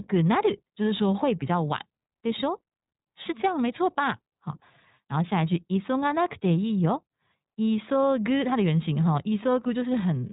good night，就是说会比较晚。得说是这样没错吧？好，然后下一句 isoganak de y o i s o g d 它的原型哈 i s o g d 就是很